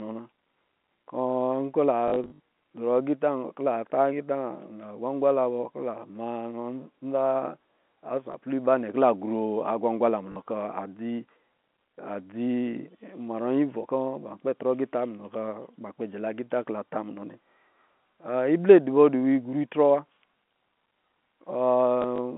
munɔ na kɔ̄ nkɔ̄ la zɔrɔ cgita kɔ̄ la ta agita na kwankwa la bɔ kɔ̄ la ma nɔ nza saplu ba nnɛ kɔ̄ lagru akwankwa la muna kɔ̄ a dzi, adzi mari yi ivɔ kɔ̄ ba kpɛ trɔ agita murɔ, ba kpɛ jɛ agita kɔ̄ la kpɛ ta nunɔ nnɛ. Iblɛ dɔ bɔ a dɔ nwa igru itrɔ wa